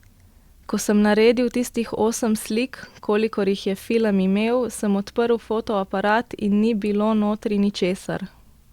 Ko sem naredil tistih osem slik, kolikor jih je film imel, sem odprl fotoaparat in ni bilo notri ničesar.